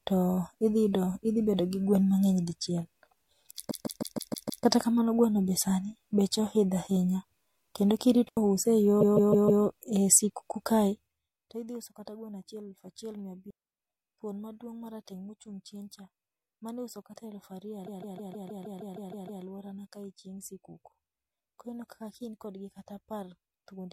to idhi yudo idhi bedo gi gwen mang'eny dichiel. Kata kamano gweno be sani beche oidho ahinya, kendo ka irito use e yo e sikuku kae, to idhi uso kata gweno achiel aluf achiel mia abich. Thuon maduong' marateng' ma ochung' chien cha mano iuso kata aluf ariyo e alworana kae chieng' sikuku. Koro ineno kaka ka in kodgi kata apar, thuondi